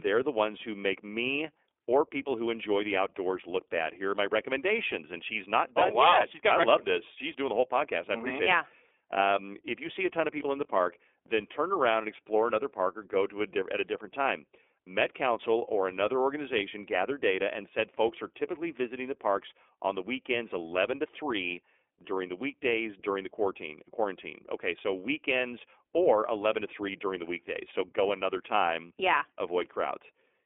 they're the ones who make me or people who enjoy the outdoors look bad. Here are my recommendations, and she's not oh, done oh, wow. yet. She's got I love this. She's doing the whole podcast. Mm-hmm. I appreciate yeah. it. Um, if you see a ton of people in the park, then turn around and explore another park or go to a at a different time. Met Council or another organization gathered data and said folks are typically visiting the parks on the weekends 11 to 3 during the weekdays during the quarantine quarantine. Okay, so weekends or 11 to 3 during the weekdays. So go another time. Yeah. Avoid crowds.